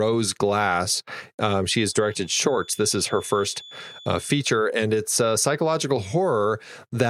Rose Glass. Um, she has directed shorts. This is her first uh, feature, and it's a psychological horror that